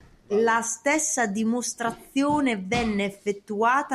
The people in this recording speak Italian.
La stessa dimostrazione venne effettuata